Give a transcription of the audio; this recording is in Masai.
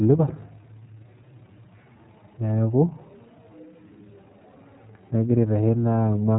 silipas neeku egira aitahe naa